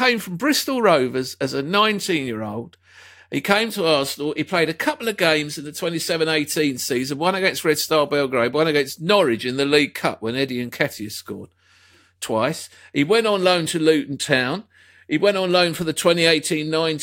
came from Bristol Rovers as a 19 year old. He came to Arsenal. He played a couple of games in the 27 18 season, one against Red Star Belgrade, one against Norwich in the League Cup when Eddie and Nketiah scored twice. He went on loan to Luton Town. He went on loan for the 2018 19